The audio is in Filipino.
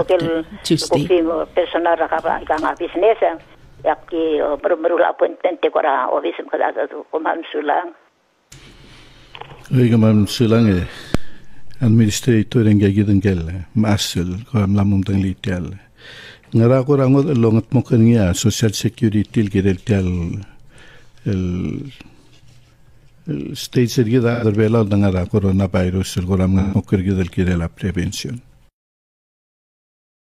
que le coffee personnel ra ra ga business ya ki bro bro la pointe ko ra office ko da ko mam sulang Oui, comme même, c'est administrator ang gagidang gala, masul, kam lamum tang lityal. Ngara ko rangot longat mo kanya, social security gidel tel el state sir gida adar bela ngara corona virus ko goramngat mo kir gidel kirela prevention.